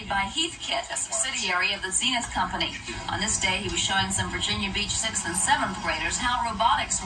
by Heathkit, a subsidiary of the Zenith Company. On this day, he was showing some Virginia Beach 6th and 7th graders how robotics